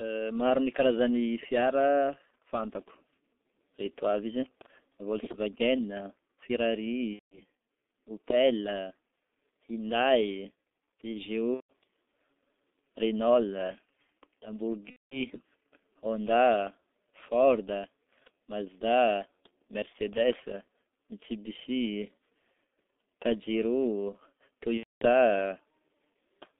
Maro ny karazan'ny fiara fantako reto avy izy a: Volkswagen, Ferrari, Opel, Hundai, Peugeot, Renault, Lamborghini, Honda, Ford, Mazda, Mercedes, Mitsubishi, Pajero, Toyota.